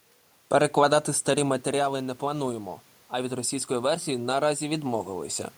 Перекладати старі матеріали не плануємо, а від російської версії наразі відмовилися.